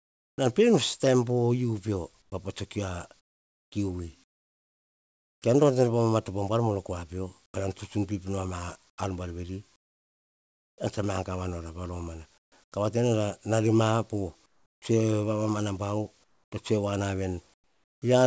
nam nusataim po yiu po pats tso kiu a kiu po ke yian tsa ma ma topo a buar mene kua pio pan nan tsu tsun pip nom a mar buar veri. Ar tsa ra mangava nora pa romana ka va ta ne na rema po, tsue va vamana bau to tsue wa na veni. Yian